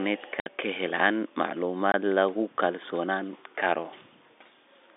internetka ka helaan macluumaad lagu kalsoonaan karo.